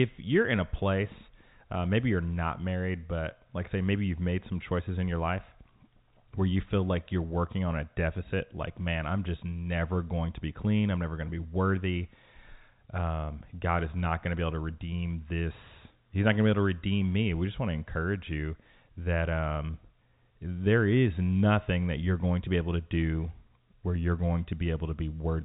if you're in a place, uh, maybe you're not married, but like say maybe you've made some choices in your life where you feel like you're working on a deficit, like, man, I'm just never going to be clean. I'm never going to be worthy. Um, God is not going to be able to redeem this. He's not going to be able to redeem me. We just want to encourage you that um, there is nothing that you're going to be able to do where you're going to be able to be worthy